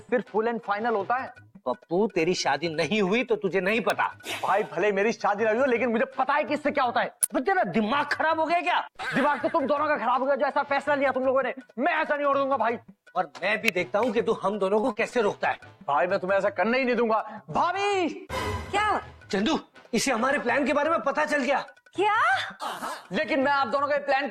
सिर्फ full and final होता है पप्पू तेरी शादी नहीं हुई तो तुझे नहीं पता भाई भले मेरी शादी ना हुई हो लेकिन मुझे पता है कि इससे क्या होता है तो तेरा दिमाग खराब हो गया क्या दिमाग तो तुम दोनों का खराब हो गया जो ऐसा फैसला लिया तुम लोगों ने मैं ऐसा नहीं और दूंगा भाई और मैं भी देखता हूँ कि तू हम दोनों को कैसे रोकता है भाई मैं तुम्हें ऐसा करना ही नहीं दूंगा भाभी क्या चंदू इसे हमारे प्लान के बारे में पता चल गया क्या लेकिन मैं आप दोनों का प्लान